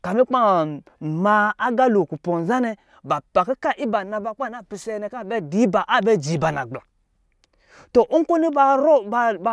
kamin kubann ma agalo kupɔ̄ nzanɛ, ba ta kɔ̄ kai iba naba ki ba na pise nyɛ nɛ ka dii ba, aa bɛ jiiba nagblā. Tɔ nkɔ̄ ni ba rɔ, ba ba